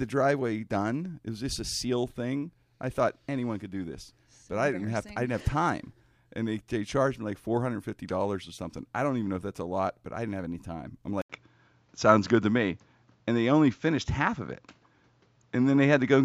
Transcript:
the driveway done. It was just a seal thing. I thought anyone could do this, so but I didn't have I didn't have time, and they they charged me like four hundred fifty dollars or something. I don't even know if that's a lot, but I didn't have any time. I'm like, sounds good to me, and they only finished half of it, and then they had to go and